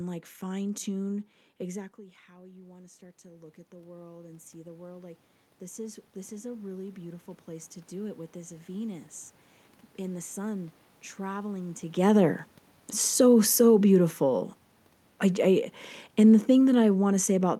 like fine tune exactly how you want to start to look at the world and see the world like this is this is a really beautiful place to do it with this venus and the sun traveling together so so beautiful i, I and the thing that i want to say about this